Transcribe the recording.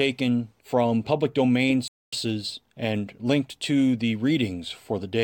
taken from public domain sources and linked to the readings for the